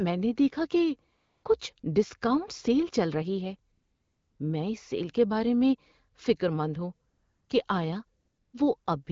میں نے دیکھا کہ کچھ ڈسکاؤنٹ سیل چل رہی ہے۔ میں اس سیل کے بارے میں فکر مند ہوں کہ آیا وہ اب